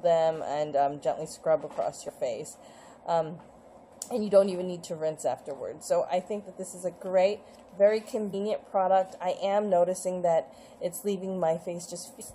them and um, gently scrub across your face. Um, and you don't even need to rinse afterwards. So I think that this is a great, very convenient product. I am noticing that it's leaving my face just